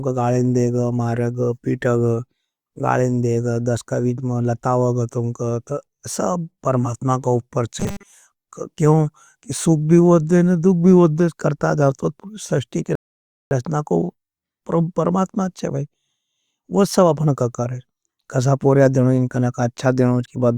तुम्हारा का गालें देगा। अमारेगा पीटगा, गालें देगा, दस कवीट मां, लतावगा तुम्हारा। सब परमात्मा का उपर चे, क्यों कि सूक भी थो, दुग भी थो, करता